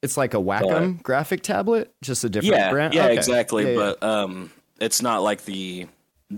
It's like a Wacom but, graphic tablet, just a different yeah, brand. Yeah, okay. exactly, yeah, yeah. but um it's not like the